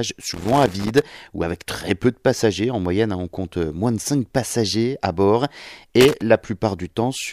souvent à vide ou avec très peu de passagers. En moyenne, hein, on compte moins de 5 passagers à bord et la plupart du temps sur